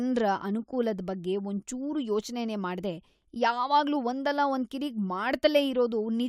ಜನ್ರ ಅನ್ಕೂಲದ್ ಬಗ್ಗೆ ಒಂಚೂರೂ ಯೋಚ್ನೆನೇ ಮಾಡ್ದೇ ಯಾವಾಗ್ಲೂ ಒಂದಲ್ಲಾ ಒಂದ್ ಕಿರಿಕ್‌ ಮಾಡ್ತಲೇ ಇರೋದು